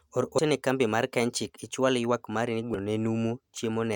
or ote ne kambi mar kenchik ichwal ywak mari ni gweno ne numu ,chiemo ne